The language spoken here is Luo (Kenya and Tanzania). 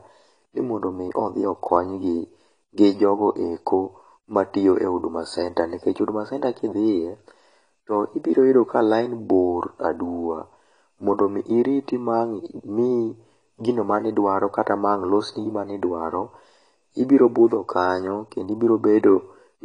ni mondo omi okony gi jogo e ko ma tiyo e huduma center nikech huduma center ka idhie to ibiro yudo ka line bor a duwa mondo mi iriti kata gino mane idwaro kata ang losni gima idwaro ibiro rito ibiro budho kanyo kendo ibiro bedo kendo